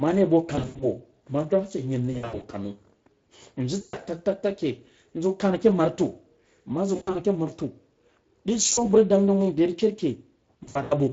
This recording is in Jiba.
masre bo kunnun bo, mma dwag yabo mare bo kinnun bo mma dwas ke nyi nras yabo kunnau nzag tag tag ke n ziw kan ke marto n ma ziw kan ke marto swo bag reg jang dəi wui be rəg kedake nfad ra bo